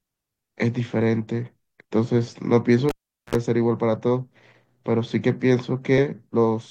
es diferente. Entonces, no pienso debe ser igual para todos, pero sí que pienso que los